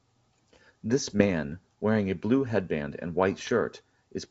This man, wearing a blue headband and white shirt, is